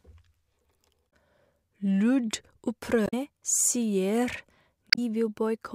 LURD-opprørerne sier vil boikotte